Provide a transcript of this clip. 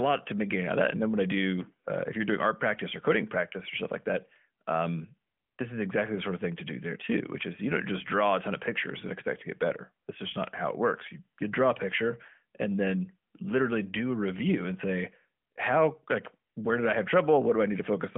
lot to be getting out of that. And then when I do, uh, if you're doing art practice or coding practice or stuff like that, um, this is exactly the sort of thing to do there too, which is you don't just draw a ton of pictures and expect to get better. That's just not how it works. You, you draw a picture and then literally do a review and say, how, like, where did I have trouble? What do I need to focus